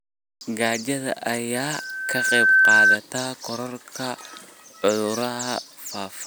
Gaajada ayaa ka qayb qaadata kororka cudurrada faafa.